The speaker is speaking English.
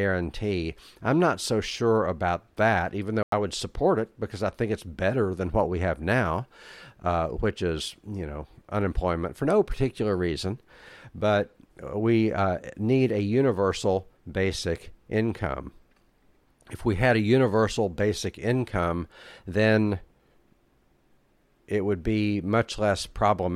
guarantee. I'm not so sure about that, even though I would support it because I think it's better than what we have now, uh, which is you know unemployment for no particular reason, but we uh, need a universal basic income. If we had a universal basic income, then it would be much less problematic